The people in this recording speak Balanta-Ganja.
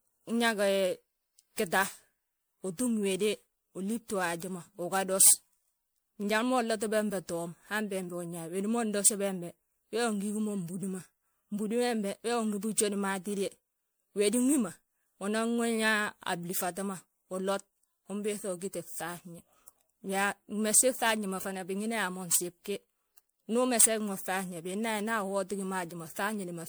gita, utúm wéde, ulíbti wi haji ma uga dos. Njali ma unlot bembe toom hambe be unyaa wi wédi ma ndosi bembe, wee wi ngi gí mo nbúni, nbúni wembe; Wee wi ungi bijód mo hatide, wédin wi ma, unan wi yaa a blúfat ma, ulot unbiiŧa wi giti fŧafñe. Yaa megesi fŧafñi ma fana bingina yaa mo nsibi de, ndu umeges mo fŧafñe bina yaa nda awooti gi mo haji ma, fŧafñi ma